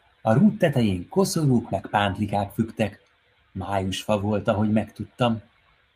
A rúd tetején koszorúk meg pántlikák függtek, májusfa volt, ahogy megtudtam.